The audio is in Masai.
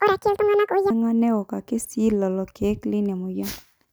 ore ake iltung'anak ooyiang'a neok ake sii lelo keek lina mweyian